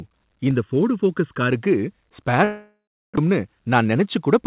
இந்த Ford Focus காருக்கு spare கிடைக்கும்னு நான் நினைச்சு கூடப்